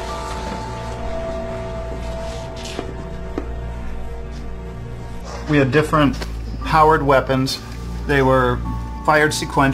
We had different powered weapons. They were fired sequentially,